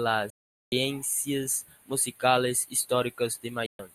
las experiencias musicales históricas de Miami.